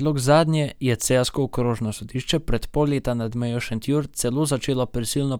zadnje je celjsko okrožno sodišče pred pol leta nad Mejo Šentjur celo začelo prisilno